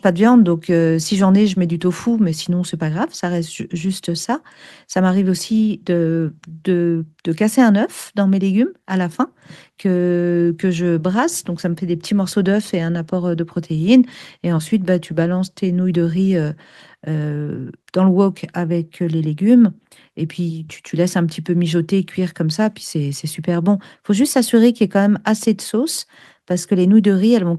pas de viande, donc euh, si j'en ai, je mets du tofu, mais sinon, c'est pas grave, ça reste ju- juste ça. Ça m'arrive aussi de, de, de casser un œuf dans mes légumes à la fin que, que je brasse, donc ça me fait des petits morceaux d'œuf et un apport euh, de protéines. Et ensuite, bah, tu balances tes nouilles de riz euh, euh, dans le wok avec euh, les légumes. Et puis tu, tu laisses un petit peu mijoter, cuire comme ça, puis c'est c'est super bon. Faut juste s'assurer qu'il y ait quand même assez de sauce, parce que les nouilles de riz, elles vont